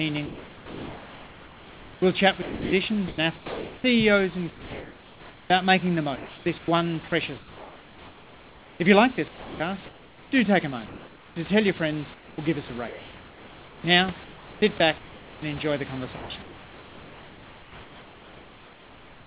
meaning, and love. We'll chat with musicians and athletes, CEOs and carers about making the most of this one precious life. If you like this podcast, do take a moment to tell your friends or give us a rating. Now, sit back and enjoy the conversation.